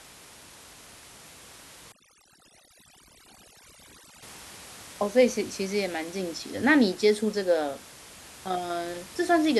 哦，所以其其实也蛮近期的。那你接触这个，呃，这算是一个